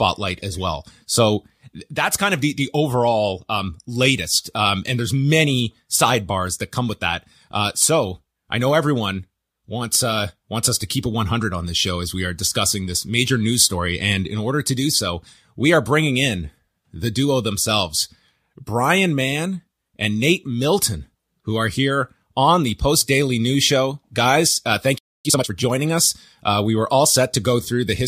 spotlight as well. So that's kind of the, the overall um, latest. Um, and there's many sidebars that come with that. Uh, so I know everyone wants uh, wants us to keep a 100 on this show as we are discussing this major news story. And in order to do so, we are bringing in the duo themselves, Brian Mann and Nate Milton, who are here on the Post Daily News Show. Guys, uh, thank you so much for joining us. Uh, we were all set to go through the